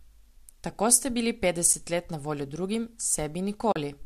Tako ste bili petdeset let na voljo drugim, sebi nikoli.